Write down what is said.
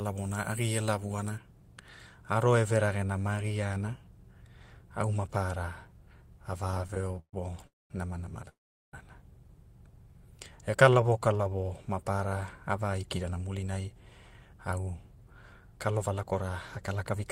kalawo agi e lavuana, aro eve ragena maa giana, au maparra, ava ve ovo namanamarana. E kalawo kalawo mapara, a vaikirana mulinai, au kalova lakora, a kala kavi kavirana,